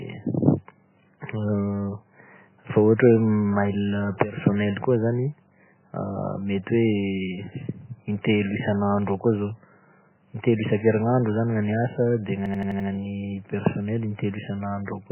fa ohatry hoe mail personnel koa zany mety hoe intelo isan'andro eo koa zao; intelo isan-kerignandro zany gnan'ny asa, de gnan'ny personnel intelo isan'andro eo